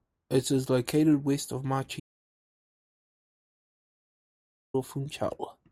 It is located west of Machico of Funchal.